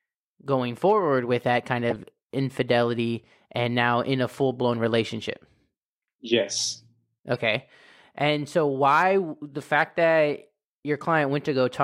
going forward with that kind of infidelity and now in a full blown relationship. Yes. Okay. And so, why the fact that your client went to go